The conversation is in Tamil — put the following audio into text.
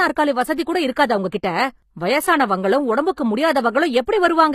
நாற்காலி வசதி கூட இருக்காதா உங்க கிட்ட? வயசானவங்களும் உடம்புக்கு முடியாதவங்களும் எப்படி வருவாங்க?